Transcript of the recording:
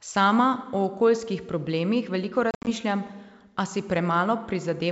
Sama o okoljskih problemih veliko razmišljam, a si premalo prizadevam